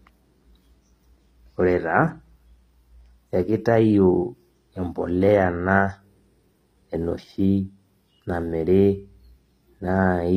ore taa akitau embolea ena enoshi namiri nai